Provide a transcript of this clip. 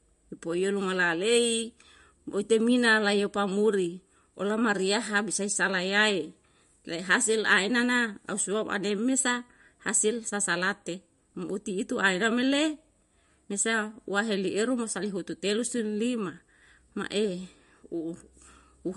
poiyo luma lalei, muitemina layo pamuri, olama riyaha bisa isa layae, lei hasil aina na, au suam ane mesa hasil sasalate, um uti itu aena me le, mesa waheli eru mosa'i hututelu sin lima, ma'e u